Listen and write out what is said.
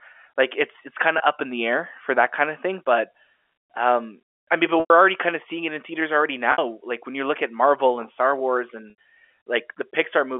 Like it's it's kind of up in the air for that kind of thing, but um, I mean, but we're already kind of seeing it in theaters already now. Like when you look at Marvel and Star Wars and like the Pixar